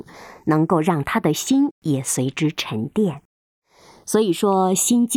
能够让他的心也随之沉淀。所以说，心